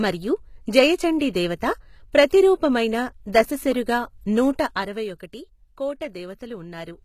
మరియు జయచండి దేవత ప్రతిరూపమైన దశశరుగా నూట అరవైఒకటి కోట దేవతలు ఉన్నారు.